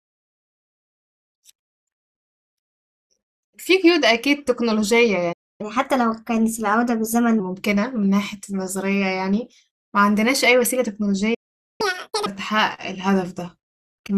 في قيود اكيد تكنولوجية يعني حتى لو كانت العودة بالزمن ممكنة من ناحية النظرية يعني ما عندناش اي وسيلة تكنولوجية تقدر تحقق الهدف ده الكمية